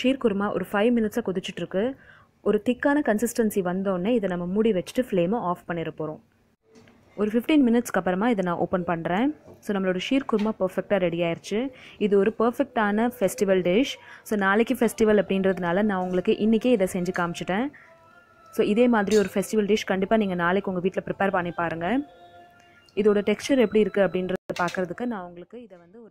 ஷீர்குருமா ஒரு ஃபைவ் மினிட்ஸாக கொதிச்சுட்ருக்கு ஒரு திக்கான கன்சிஸ்டன்சி வந்தோடனே இதை நம்ம மூடி வச்சுட்டு ஃப்ளேமை ஆஃப் பண்ணிட போகிறோம் ஒரு ஃபிஃப்டீன் மினிட்ஸ்க்கு அப்புறமா இதை நான் ஓப்பன் பண்ணுறேன் ஸோ நம்மளோட ஷீர் குருமா பர்ஃபெக்டாக ரெடி ஆயிடுச்சு இது ஒரு பர்ஃபெக்டான ஃபெஸ்டிவல் டிஷ் ஸோ நாளைக்கு ஃபெஸ்டிவல் அப்படின்றதுனால நான் உங்களுக்கு இன்றைக்கே இதை செஞ்சு காமிச்சிட்டேன் ஸோ இதே மாதிரி ஒரு ஃபெஸ்டிவல் டிஷ் கண்டிப்பாக நீங்கள் நாளைக்கு உங்கள் வீட்டில் ப்ரிப்பேர் பண்ணி பாருங்கள் இதோட டெக்ஸ்டர் எப்படி இருக்குது அப்படின்றத பார்க்குறதுக்கு நான் உங்களுக்கு இதை வந்து